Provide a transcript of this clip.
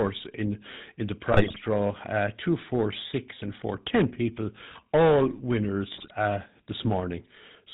course, in in the prize draw. Uh, two, four, six, and four, ten people, all winners uh, this morning.